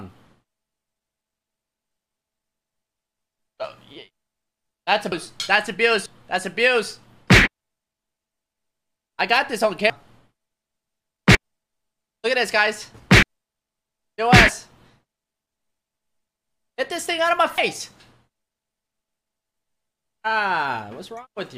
Oh, yeah. That's abuse. That's abuse. That's abuse. I got this on camera. Look at this, guys. US. Get this thing out of my face! Ah, what's wrong with